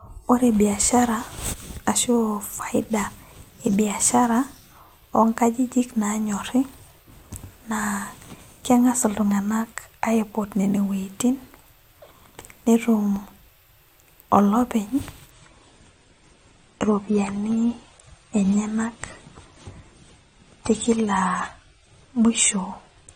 Ore biashara ashu faida ebiashara onkajijik nanyori na keng'as ltung'anak aiput nona wuejitin netum olopeny iropiyiani enyenak tekila mwisho